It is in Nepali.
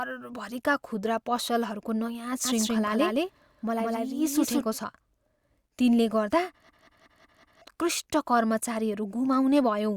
सहरभरिका खुद्रा पसलहरूको नयाँ शृङ्खलाले मलाई रिस उठेकोछ, तिनले गर्दा उत्कृष्ट कर्मचारीहरू गुमाउने भयौँ।